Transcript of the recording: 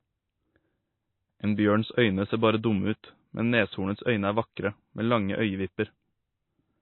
En bjørns øyne ser bare dumme ut, men neshornets øyne er vakre, med lange øyevipper.